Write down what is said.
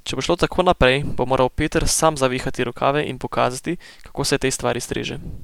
Če bo šlo tako naprej, bo moral Peter sam zavihati rokave in pokazati, kako se tej stvari streže.